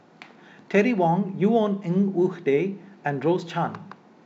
Terry Wong Yvonne Ng Uhde and Rose Chan